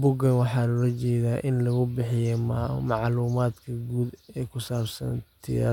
Boggaan waxaa loola jeedaa in lagu bixiyo macluumaadka guud ee ku saabsan tirtirka